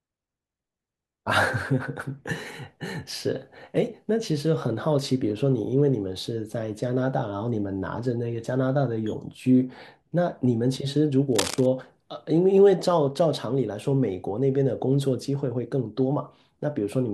啊。是，哎，那其实很好奇，比如说你，因为你们是在加拿大，然后你们拿着那个加拿大的永居，那你们其实如果说，呃，因为因为照照常理来说，美国那边的工作机会会更多嘛，那比如说你